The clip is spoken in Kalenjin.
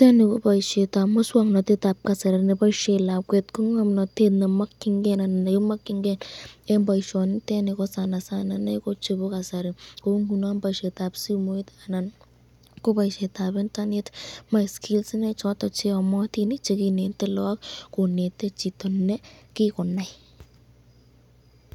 nii ko boishetab muswoknotetab kasari neboishen lakwet, ng'omnotet nemokying'e anan nekimokying'e en boishoni ko sana sana ineii ko chebo kasari ko kouu ng'unon boishetab simoit anan koboishetab internet moee skills inei choton cheyomotin chekinete look konete chito nee kikonai.